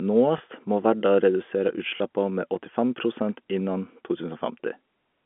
nåast, må verda redusera utsleppa med 85 prosent innan 2050.